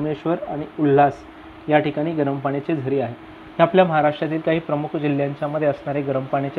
संगमेश्वर आणि उल्हास या ठिकाणी गरम पाण्याचे झरे आहेत हे आपल्या महाराष्ट्रातील काही प्रमुख जिल्ह्यांच्यामध्ये असणारे गरम पाण्याचे